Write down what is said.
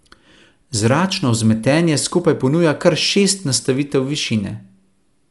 Zračno vzmetenje skupaj ponuja kar šest nastavitev višine.